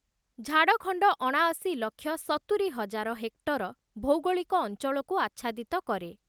ଝାଡ଼ଖଣ୍ଡ ଅଣାଅଶୀ ଲକ୍ଷ ସତୁରି ହଜାର ହେକ୍ଟର ଭୌଗୋଳିକ ଅଞ୍ଚଳକୁ ଆଚ୍ଛାଦିତ କରେ ।